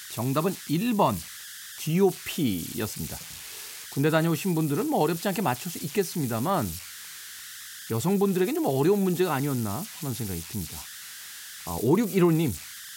정답은 1번 GOP였습니다. 군대 다녀오신 분들은 뭐 어렵지 않게 맞출 수 있겠습니다만 여성분들에게는 좀 어려운 문제가 아니었나 하는 생각이 듭니다. 아, 5615님,